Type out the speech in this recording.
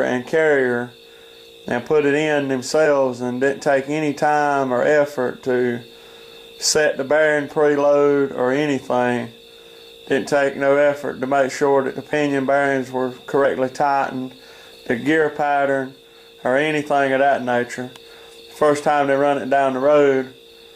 and carrier and put it in themselves and didn't take any time or effort to set the bearing preload or anything. Didn't take no effort to make sure that the pinion bearings were correctly tightened, the gear pattern, or anything of that nature. First time they run it down the road,